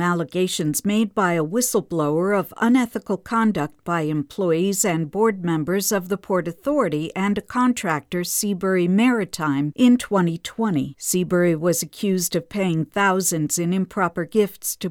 allegations made by a whistleblower of unethical conduct by employees and board members of the Port Authority and a contractor, Seabury Maritime, in 2020. Seabury was accused of paying thousands in improper gifts to